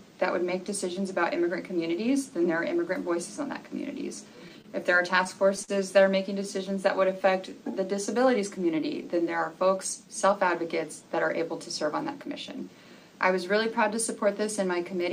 that would make decisions about immigrant communities, then there are immigrant voices on that communities. If there are task forces that are making decisions that would affect the disabilities community, then there are folks, self advocates, that are able to serve on that commission. I was really proud to support this in my committee,